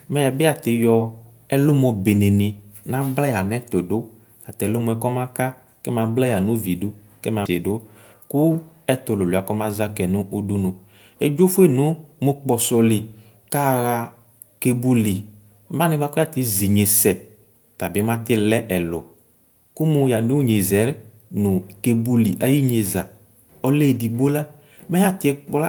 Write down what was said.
mɛgɛ bi yatryɔ ɛlomɔ nʋ yanisi nʋ yanɛtʋ dʋ tatɛlʋmɔ kɔmaka kamabla yanovr dʋ kɛmabla dʋ kʋ ɛtʋ lolwa kɛmaza kɛ nʋ ʋdʋnʋ edzofue nʋ mʋ kpɔsɔli kaxa kebʋli manɛ bʋakʋ yatsi zinyesɛ tabi matsi lɛ ɛlo kʋmʋ yanʋ nyezɛ nʋ kebʋli ayi nyeza ɔlɛ edigbo la mɛ yatʋ kpla